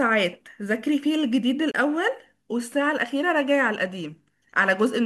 ساعات ذاكري فيه الجديد الأول والساعة الأخيرة راجعي على القديم على جزء من